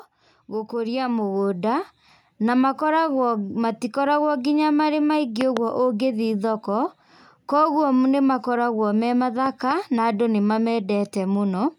gũkũria mũgũnda, na makoragwo matikoragwo nginya marĩ maingĩ ũguo ũngĩthiĩ thoko, koguo nĩmakoragwo me mathaka, na andũ nĩmamendete mũno,